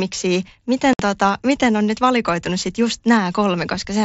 remiksiä. Miten, tota, miten on nyt valikoitunut sit just nämä kolme, koska sehän